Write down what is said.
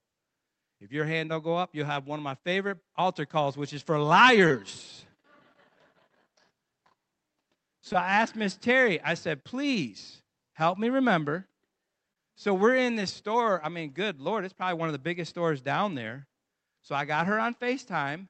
If your hand don't go up, you'll have one of my favorite altar calls, which is for liars. so I asked Miss Terry, I said, please help me remember. So we're in this store. I mean, good Lord, it's probably one of the biggest stores down there. So I got her on FaceTime